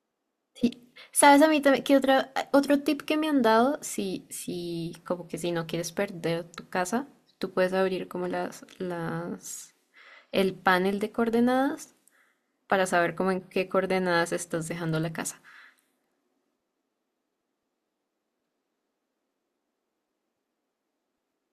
Sí. ¿Sabes a mí también que otra, otro tip que me han dado? Si, si, como que si no quieres perder tu casa, tú puedes abrir como las, las, el panel de coordenadas para saber como en qué coordenadas estás dejando la casa.